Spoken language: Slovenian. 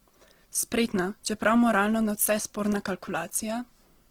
Spretna, čeprav moralno nadvse sporna kalkulacija?